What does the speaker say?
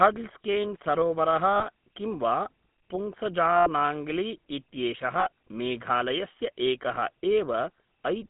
थड्लस्केन्सरोवरः किं वा पुङ्सजार्नाङ्गली इत्येषः मेघालयस्य एकः एव